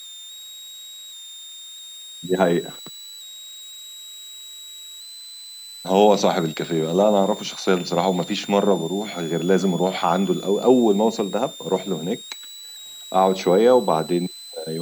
دي حقيقة هو صاحب الكافيه بقى. لا انا اعرفه شخصيا بصراحة ومفيش مرة بروح غير لازم اروح عنده الاول اول ما اوصل دهب اروح له هناك اقعد شويه وبعدين يقوم